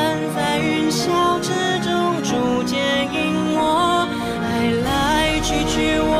在云霄之中逐渐隐没，来来去去，